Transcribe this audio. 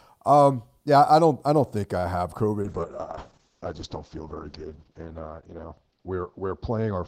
um, yeah, I don't, I don't think I have COVID, but uh, I just don't feel very good, and uh, you know, we're we're playing our